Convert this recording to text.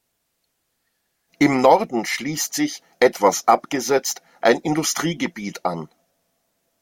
Im Norden schließt sich, etwas abgesetzt, ein Industriegebiet an.